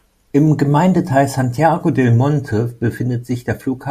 Im Gemeindeteil Santiago del Monte befindet sich der